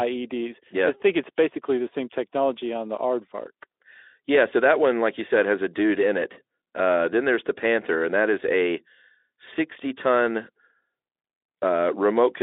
IEDs. Yeah. I think it's basically the same technology on the Aardvark. Yeah, so that one, like you said, has a dude in it. Uh, then there's the Panther, and that is a 60 ton uh, remote